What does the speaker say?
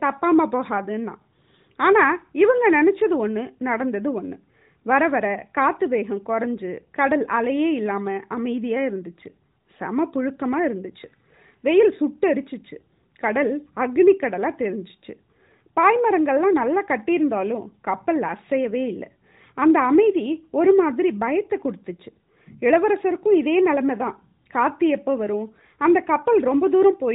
தப்பாமல் போகாதுன்னா ஆனால் இவங்க நினச்சது ஒன்று நடந்தது ஒன்று வர வர காற்று வேகம் குறைஞ்சு கடல் அலையே இல்லாமல் அமைதியாக இருந்துச்சு செம புழுக்கமாக இருந்துச்சு வெயில் சுட்டு அரிச்சிச்சு கடல் அக்னி கடலாக தெரிஞ்சிச்சு பாய்மரங்கள்லாம் நல்லா கட்டியிருந்தாலும் கப்பல் அசையவே இல்லை அந்த அமைதி ஒரு மாதிரி பயத்தை கொடுத்துச்சு இளவரசருக்கும் இதே நிலமை தான் காற்று எப்போ வரும் அந்த கப்பல் ரொம்ப தூரம்